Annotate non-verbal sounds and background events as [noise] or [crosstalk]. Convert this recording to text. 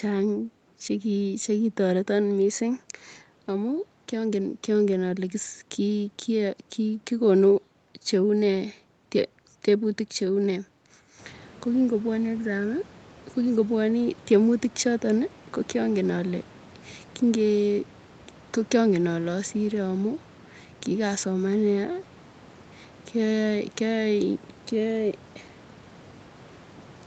chechang chikii chekitoreton, misiing amuu kiangen kiangen alee [hesitation] kikonu cheune teputik cheunee. Ko kingopuone exam, kokingopuaniii tiemutik chotoni kokyang'en ale kingee ko kiangen alee asire amuu, kikasomanee kiayae kiayae kiayae.